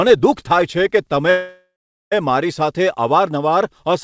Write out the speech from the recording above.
મને દુઃખ થાય છે કે તમે મારી સાથે અવારનવાર